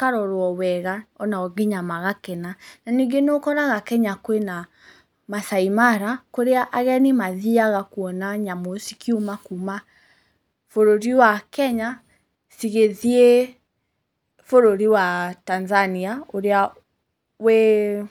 makarorwo wega ona o nginya magakena. Na ningĩ nĩ ũkoraga Kenya kwĩna Maasai Mara kũrĩa ageni mathiaga kuona nyamũ cikiuma kuma bũrũri wa Kenya cigĩthiĩ bũrũri wa Tanzania ũrĩa wĩ...